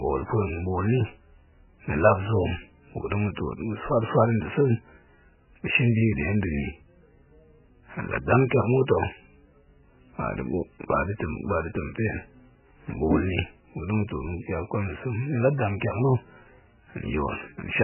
bolni, buk da̱ ma̱ tuot tona mua swar-swari nda̱ sem ma̱ shin bi ga̱ den nda̱a̱n ni hen la̱ dam tiak muk ta̱ ba da̱ tempen hen bol ni ni la̱ dam tiakna̱ he yol